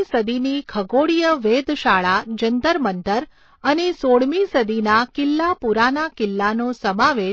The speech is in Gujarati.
સદીની ખગોળીય વેધશાળા જંતર મંતર અને સોળમી સદીના કિલ્લા પુરાના કિલ્લાનો સમાવેશ